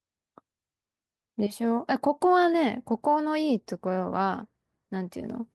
う。でしょえ、ここはね、ここのいいところは、なんていうの